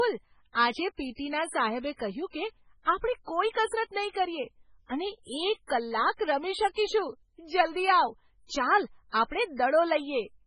આજે પી.ટી.ના સાહેબે કહ્યું કે આપણે કોઈ કસરત નહીં કરીએ અને એક કલાક રમી શકીશું! જલ્દી આવ, ચાલ આપણે દડો લઈએ!